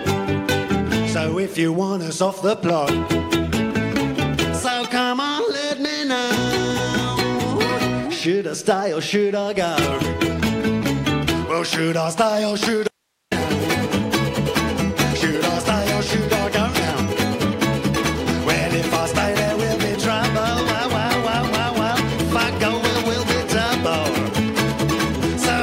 if you want us off the plot. So come on, let me know. Should I stay or should I go? Well, should I stay or should now?